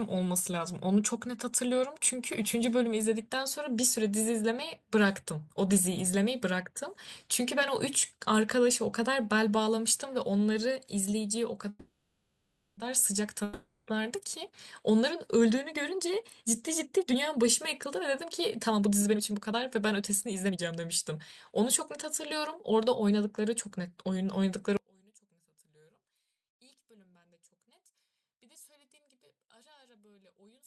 olması lazım. Onu çok net hatırlıyorum. Çünkü üçüncü bölümü izledikten sonra bir süre dizi izlemeyi bıraktım. O diziyi izlemeyi bıraktım. Çünkü ben o üç arkadaşı o kadar bel bağlamıştım ve onları izleyiciye o kadar sıcak tanıtmışlardı ki onların öldüğünü görünce ciddi ciddi dünyam başıma yıkıldı ve dedim ki tamam bu dizi benim için bu kadar ve ben ötesini izlemeyeceğim demiştim. Onu çok net hatırlıyorum. Orada oynadıkları çok net oyun oynadıkları oyunu çok net hatırlıyorum. İlk bölüm bende çok net. Bir de söylediğim gibi ara ara böyle oyun sahneleri